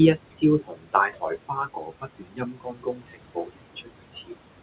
一招同大台花哥不斷陰乾工程部同出一轍